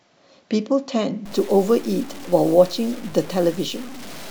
people tend to over eat while watching the television